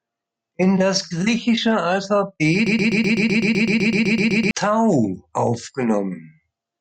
In das griechische Alphabet Tau aufgenommen.